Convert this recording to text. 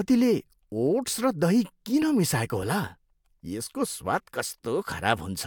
कतिले ओट्स र दही किन मिसाउँएको होला? यसको स्वाद कस्तो खराब हुन्छ।